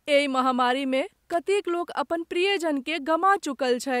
एहि महामारीमे कतेक लोक अपन प्रियजनकेँ गमा चुकल छथि।